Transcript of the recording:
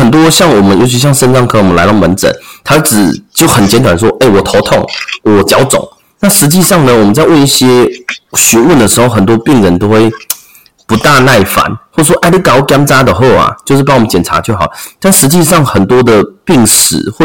很多像我们，尤其像肾脏科，我们来到门诊，他只就很简短说，哎，我头痛，我脚肿。那实际上呢，我们在问一些询问的时候，很多病人都会不大耐烦，或者说，哎，你搞干扎的后啊，就是帮我们检查就好。但实际上，很多的病史或